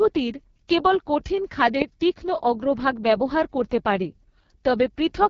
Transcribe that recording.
তীর কেবল কঠিন খাদের তীক্ষ্ণ অগ্রভাগ ব্যবহার করতে পারে, তবে পৃথক